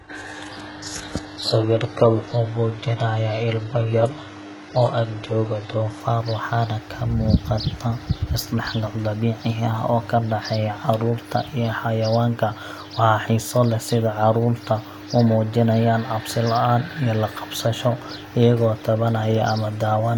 Sawirka wuxuu muujinayaa ilmo yaryar oo ag jooga doofaar, waxaana ka muuqata isdhexgal dabiici ah oo ka dhexeeya carruurta iyo xayawaanka. Waxaa xiiso leh sida carruurtu u muujinayaan cabsi la’aan iyo la qabsasho, iyagoo taabanaya ama daawanaya